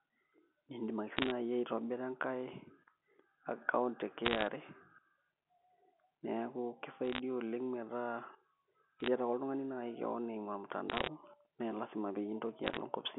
niidim ake naai sii aitobira enkai account e KRA neeku kisaidia oleng' metaa iret ake naai oltung'ani keon eimu ormutandao mee lasima pee intoki alo nkopisini